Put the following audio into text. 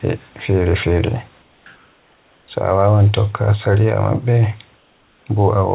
fere-fere. So a waawai tokka sariya mabbe bo a